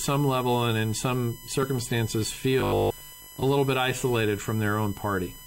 some level and in some circumstances, feel a little bit isolated from their own party.